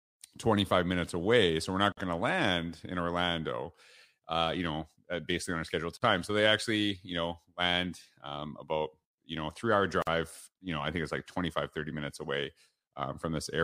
25 minutes away. So we're not going to land in Orlando, uh, you know, uh, basically on our scheduled time. So they actually, you know, land um, about, you know, three hour drive, you know, I think it's like 25, 30 minutes away um, from this